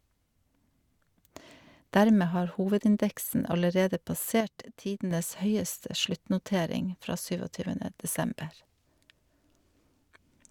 Dermed har hovedindeksen allerede passert tidenes høyeste sluttnotering fra 27. desember.